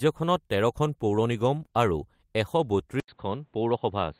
ৰাজ্যখনত ১৩খন পৌৰ নিগম আৰু ১৩২খন পৌৰসভা আছে।